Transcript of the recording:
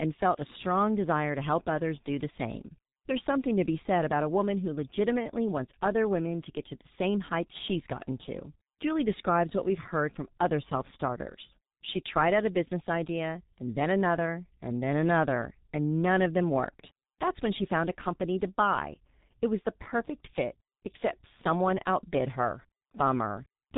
and felt a strong desire to help others do the same. There's something to be said about a woman who legitimately wants other women to get to the same heights she's gotten to. Julie describes what we've heard from other self starters. She tried out a business idea, and then another, and then another, and none of them worked. That's when she found a company to buy. It was the perfect fit, except someone outbid her. Bummer. The